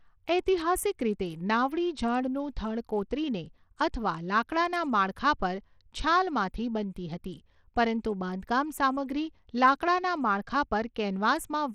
ઐતિહાસિક રીતે, નાવડી ઝાડનું થડ કોતરીને અથવા લાકડાના માળખા પર છાલમાંથી બનતી હતી, પરંતુ બાંધકામ સામગ્રી લાકડાના માળખા પર કેનવાસમાં